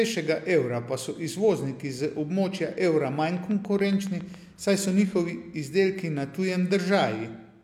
evra pa so izvozniki z območja evra manj konkurenčni, saj so njihovi izdelki na tujem držaji.